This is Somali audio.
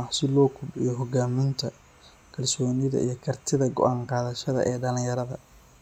ah si loo kobciyo hogaaminta, kalsoonida iyo kartida go'aan qaadashada ee dhalinyarada.